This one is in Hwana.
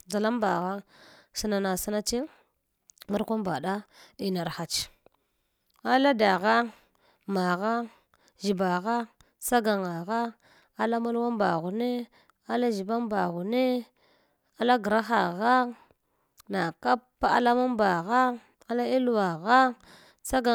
zalambagha sanana asna che markwambada inarhach ala dagha, magha, ʒhibagha, saganga gha, ala mulwambaghune, ala ʒshibamba ghune, ala grahagha na kap ala mambagha, ala ilowa gha, sagange